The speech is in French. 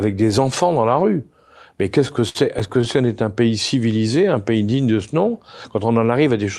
avec des enfants dans la rue. Mais qu'est-ce que c'est Est-ce que ce n'est un pays civilisé, un pays digne de ce nom Quand on en arrive à des choses